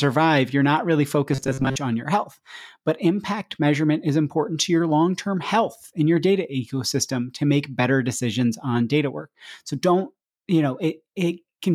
survive, you're not really focused as much on your health. But impact measurement is important to your long term health in your data ecosystem to make better decisions on data work. So don't, you know, it, it can